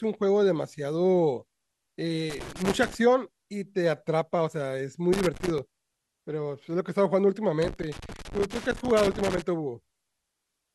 un juego demasiado, eh, mucha acción y te atrapa, o sea, es muy divertido, pero es lo que he estado jugando últimamente. ¿Tú, tú qué has jugado últimamente, Hugo?